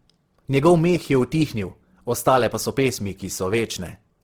Njegov meh je utihnil, ostale pa so pesmi, ki so večne.